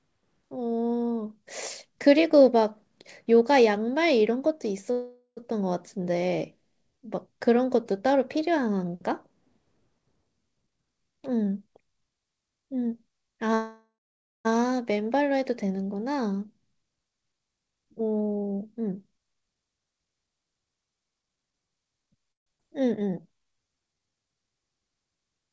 어. 그리고 막 요가 양말 이런 것도 있었던 것 같은데 막 그런 것도 따로 필요한가? 응, 응. 아, 맨발로 해도 되는구나. 오, 응, 응, 응.